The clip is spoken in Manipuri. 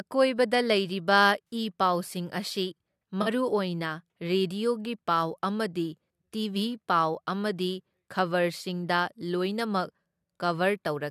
ꯑꯀꯣꯏꯕꯗ ꯂꯩꯔꯤꯕ ꯏ ꯄꯥꯎꯁꯤꯡ ꯑꯁꯤ ꯃꯔꯨꯑꯣꯏꯅ ꯔꯦꯗ꯭ꯌꯣꯒꯤ ꯄꯥꯎ ꯑꯃꯗꯤ ꯇꯤ ꯚꯤ ꯄꯥꯎ ꯑꯃꯗꯤ ꯈꯕꯔꯁꯤꯡꯗ ꯂꯣꯏꯅꯃꯛ ꯀꯕꯔ ꯇꯧꯔꯛꯂꯦ꯫